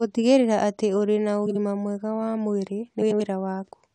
Gũtigĩrĩra atĩ ũrĩ na ũgima mwega wa mwĩrĩ nĩ wĩra waku.